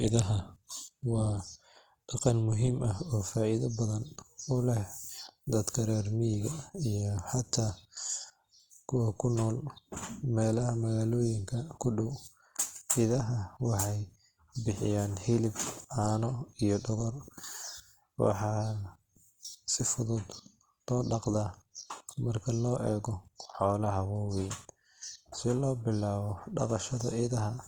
idaha waa dhaqan muhiim ah oo faa’iido badan u leh dadka reer miyiga iyo xataa kuwa ku nool meelaha magaalooyinka ku dhow. Idaha waxay bixiyaan hilib, caano iyo dhogor, waxaana si fudud loo dhaqdaa marka loo eego xoolaha waaweyn. Si loo bilaabo dhaqashada idaha,